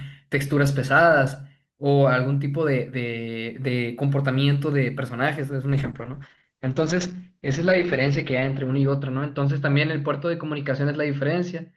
texturas pesadas o algún tipo de, de, de comportamiento de personajes, es un ejemplo, ¿no? Entonces, esa es la diferencia que hay entre uno y otro, ¿no? Entonces, también el puerto de comunicación es la diferencia.